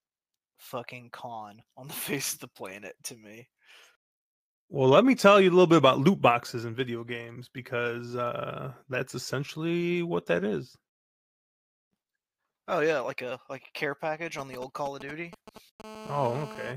fucking con on the face of the planet to me well let me tell you a little bit about loot boxes in video games because uh that's essentially what that is oh yeah like a like a care package on the old call of duty Oh, okay.